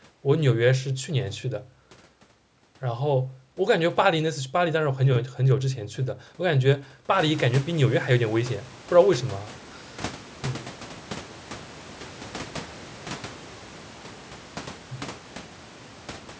我纽约是去年去的，然后我感觉巴黎那次去巴黎，当时我很久很久之前去的，我感觉巴黎感觉比纽约还有点危险，不知道为什么啊。嗯